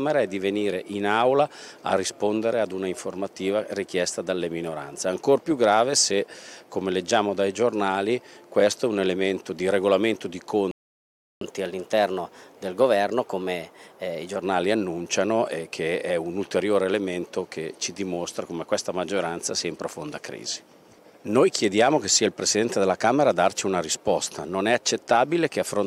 e di venire in aula a rispondere ad una informativa richiesta dalle minoranze. Ancora più grave se, come leggiamo dai giornali, questo è un elemento di regolamento di conti all'interno del governo come eh, i giornali annunciano e che è un ulteriore elemento che ci dimostra come questa maggioranza sia in profonda crisi. Noi chiediamo che sia il Presidente della Camera a darci una risposta. Non è accettabile che a fronte